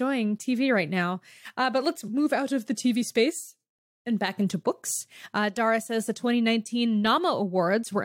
enjoying TV right now. Uh, but let's move out of the TV space and back into books. Uh, Dara says the 2019 Nommo Awards were